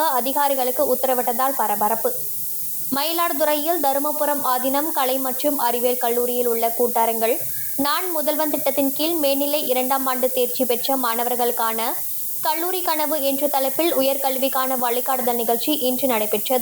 அதிகாரிகளுக்கு உத்தரவிட்டதால் பரபரப்பு மயிலாடுதுறையில் தருமபுரம் ஆதீனம் கலை மற்றும் அறிவியல் கல்லூரியில் உள்ள கூட்டரங்கள் நான் முதல்வன் திட்டத்தின் கீழ் மேல்நிலை இரண்டாம் ஆண்டு தேர்ச்சி பெற்ற மாணவர்களுக்கான கல்லூரி கனவு என்ற தலைப்பில் உயர்கல்விக்கான வழிகாடுதல் நிகழ்ச்சி இன்று நடைபெற்றது